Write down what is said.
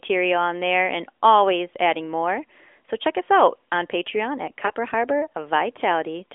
material on there and always adding more. So check us out on Patreon at Copper Harbor of Vitality